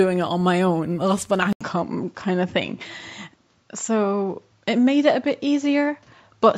doing it on my own last but income kind of thing so it made it a bit easier but